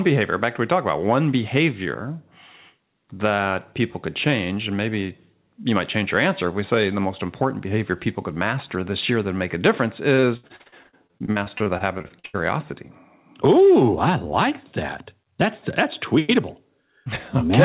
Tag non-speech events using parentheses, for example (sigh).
behavior, back to what we talked about, one behavior that people could change, and maybe you might change your answer. If we say the most important behavior people could master this year that make a difference is master the habit of curiosity. Ooh, I like that. That's that's tweetable. (laughs) Okay.